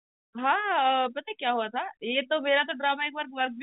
हाँ अ, पता है क्या हुआ था ये तो मेरा तो ड्रामा एक बार वर्क भी